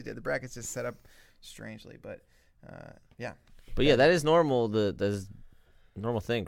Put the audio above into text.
did. The brackets just set up strangely, but uh, yeah. But yeah, that is normal. The that's normal thing